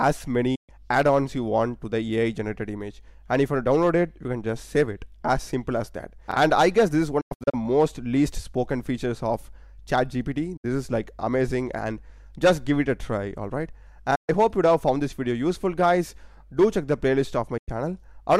as many add-ons you want to the AI generated image and if you download it you can just save it as simple as that and I guess this is one of the most least spoken features of ChatGPT this is like amazing and just give it a try alright and I hope you have found this video useful guys do check the playlist of my channel I